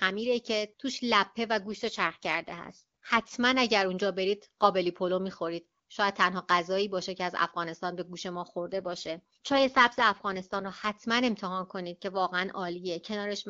خمیره که توش لپه و گوشت چرخ کرده هست حتما اگر اونجا برید قابلی پلو میخورید شاید تنها غذایی باشه که از افغانستان به گوش ما خورده باشه چای سبز افغانستان رو حتما امتحان کنید که واقعا عالیه کنارش